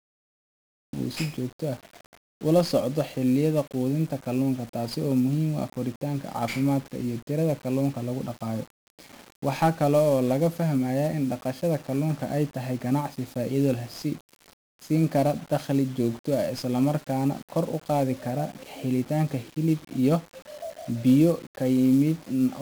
muujinayaa uu si joogto ah ula socdo xilliyada quudinta kalluunka, taasoo muhiim u ah koritaanka, caafimaadka, iyo tirada kalluunka lagu dhaqayo. Waxa kale oo laga fahmayaa in dhaqashada kalluunka ay tahay ganacsi faa'iido leh oo siin kara dakhli joogto ah, isla markaana kor u qaadi kara helitaanka hilib biyo ka yimid